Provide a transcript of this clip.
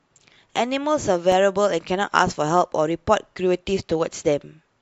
animals are vulnerable and cannot ask for help or report cruelties towards them